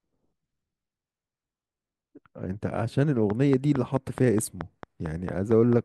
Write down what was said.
انت عشان الاغنيه دي اللي حط فيها اسمه يعني عايز اقول لك